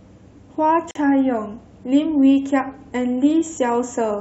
Hua Chai Yong Lim Wee Kiak and Lee Seow Ser